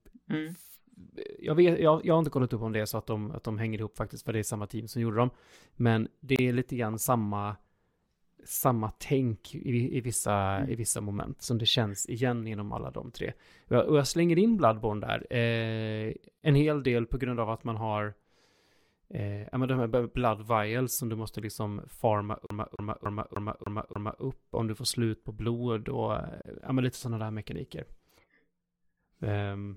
mm jag, vet, jag, jag har inte kollat upp om det är så att de, att de hänger ihop faktiskt, för det är samma team som gjorde dem. Men det är lite grann samma, samma tänk i, i, vissa, mm. i vissa moment som det känns igen inom alla de tre. Och jag, och jag slänger in Bloodborne där, eh, en hel del på grund av att man har Eh, men de här blood vials som du måste liksom farma upp om du får slut på blod och eh, lite sådana där mekaniker. Um,